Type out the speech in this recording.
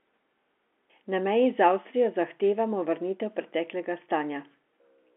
Na meji z Avstrijo zahtevamo vrnitev preteklega stanja.